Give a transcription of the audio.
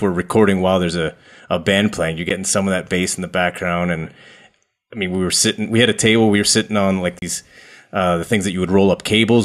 we're recording while there's a a band playing, you're getting some of that bass in the background. And I mean, we were sitting, we had a table, we were sitting on like these. Uh, the things that you would roll up cables,